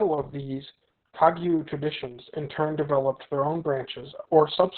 of these Kagyu traditions in turn developed their own branches or